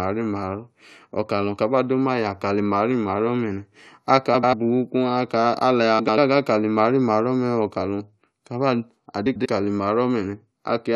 mari-maro okalor, kaba doma aya kali, mari-maro meme, aka, bufua iku akie aleyi, agaga, kali-maro mem, okalor, kaba atade kali-maro, bene,